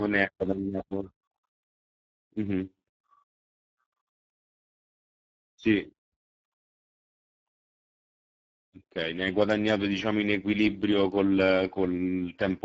ne hai guadagnato. Mhm, Sì, ok, ne hai guadagnato diciamo in equilibrio col, col tempo